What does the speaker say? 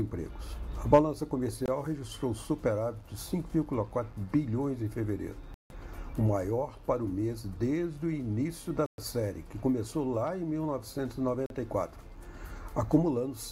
empregos. A balança comercial registrou superávit de 5,4 bilhões em fevereiro, o maior para o mês desde o início da série, que começou lá em 1994, acumulando